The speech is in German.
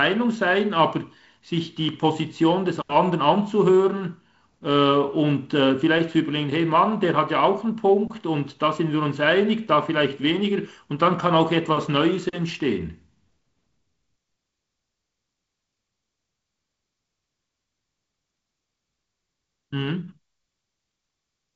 Meinung sein, aber sich die Position des anderen anzuhören äh, und äh, vielleicht zu überlegen, hey Mann, der hat ja auch einen Punkt und da sind wir uns einig, da vielleicht weniger und dann kann auch etwas Neues entstehen. Mhm.